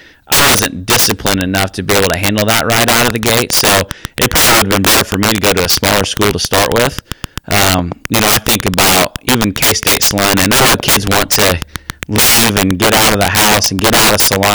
I wasn't disciplined enough to be able to handle that right out of the gate. So it probably would have been better for me to go to a smaller school to start with. Um, you know, I think about even K State Salina, and I know kids want to leave and get out of the house and get out of